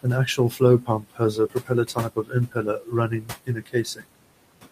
An axial flow pump has a propeller-type of impeller running in a casing.